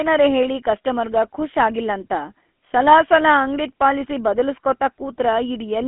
ಏನರೇ ಹೇಳಿ ಕಸ್ಟಮರ್ಗ ಖುಷ್ ಆಗಿಲ್ಲಂತ‌ ಸಲಾಸಲ ಅಂಗ್ಡಿದ್‌ ಪಾಲಿಸಿ ಬದಲಾಸ್ಕೋತ ಕೂತ್ರ ಇದ್